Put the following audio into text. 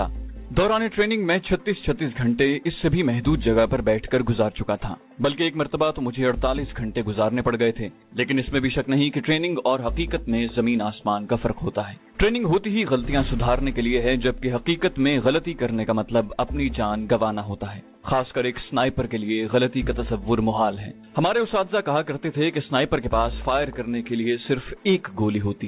दौरान ट्रेनिंग में 36-36 घंटे इससे भी महदूद जगह पर बैठकर गुजार चुका था बल्कि एक मरतबा तो मुझे 48 घंटे गुजारने पड़ गए थे लेकिन इसमें भी शक नहीं कि ट्रेनिंग और हकीकत में जमीन आसमान का फर्क होता है ट्रेनिंग होती ही गलतियां सुधारने के लिए है जबकि हकीकत में गलती करने का मतलब अपनी जान गंवाना होता है खासकर एक स्नाइपर के लिए गलती का तस्वुर मुहाल है हमारे उस कहा करते थे कि स्नाइपर के पास फायर करने के लिए सिर्फ एक गोली होती